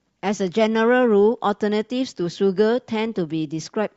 as a general rule alternatives to sugar tend to be describe